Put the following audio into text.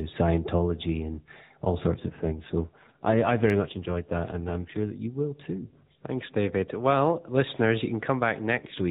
Scientology and all sorts of things. So I, I very much enjoyed that, and I'm sure that you will too. Thanks, David. Well, listeners, you can come back next